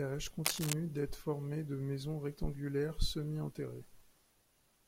villages continuent d'être formés de maisons rectangulaires semi-enterrées.